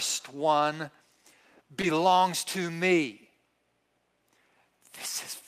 one belongs to me. This is